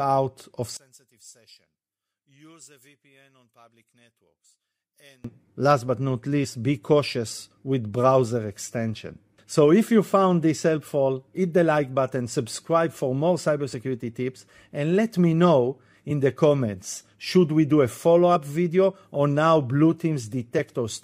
out of sensitive session, use a VPN on public networks, and last but not least, be cautious with browser extension. So if you found this helpful, hit the like button, subscribe for more cybersecurity tips, and let me know in the comments. Should we do a follow-up video on how Blue Team's detect or